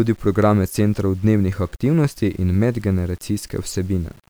tudi programe centrov dnevnih aktivnosti in medgeneracijske vsebine.